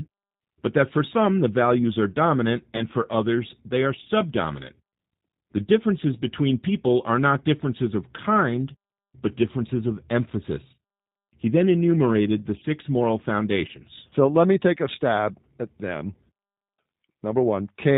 but that for some the values are dominant and for others they are subdominant. The differences between people are not differences of kind, but differences of emphasis. He then enumerated the six moral foundations. So let me take a stab at them. Number one,